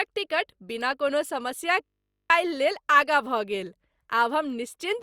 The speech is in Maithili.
टिकट बिना कोनो समस्याकेँ काल्हि लेल आगाँ भऽ गेल, आब हम निश्चिन्त